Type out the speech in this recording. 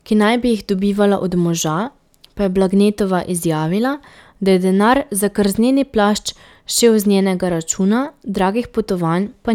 ki naj bi jih dobivala od moža, pa je Blagnetova izjavila, da je denar za krzneni plašč šel z njenega računa, dragih potovanj pa